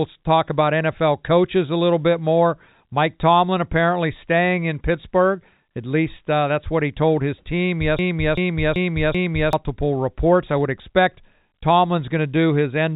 talk about NFL coaches a little bit more. Mike Tomlin apparently staying in Pittsburgh. At least uh, that's what he told his team yesterday multiple reports. I would expect Tomlin's going to do his end